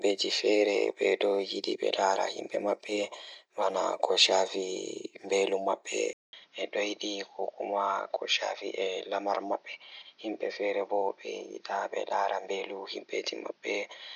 waawi jannooɗe e ɓurnde maa, ngam miɗo waɗa jannooji ko njamaaji ɗum fiyaangu. Njoɓdi ngal, Miɗo waɗa faama fiyaangu ngam jokkondirde rewɓe ngal e ndiyam